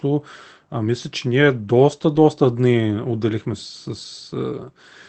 а, мисля, че ние доста, доста дни отделихме с, с